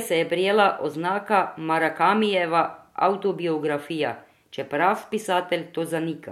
se je prijela oznaka Murakamijeva avtobiografija, čeprav pisatelj to zanika.